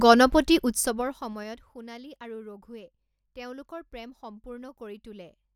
গণপতি উৎসৱৰ সময়ত সোণালী আৰু ৰঘুৱে তেওঁলোকৰ প্ৰেম সম্পূৰ্ণ কৰি তোলে।